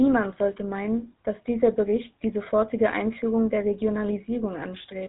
Niemand sollte meinen, dass dieser Bericht die sofortige Einführung der Regionalisierung anstrebt.